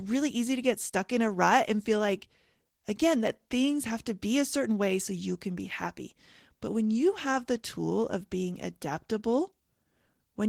really easy to get stuck in a rut and feel like, again, that things have to be a certain way so you can be happy. But when you have the tool of being adaptable, when